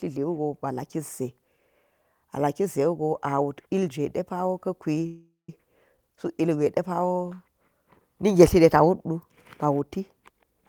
dli ba la kit ze, a lakit ze wugo a wut ilgwe depawo ka̱ kwi, suk ilgwe depawo ne negetla̱ de to wut u ba wuti,